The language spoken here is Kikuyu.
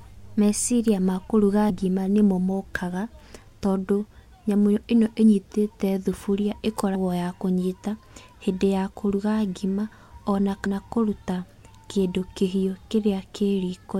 Meciria makũruga ngima nĩmo mokaga, tondũ nyamũ ĩno ĩnyĩtĩte thuburia ĩkoragwo ya kũnyita, hĩndĩ ya kũruga ngima, ona kana kũruta kĩndũ kĩhiũ kĩrĩa kĩriko-inĩ.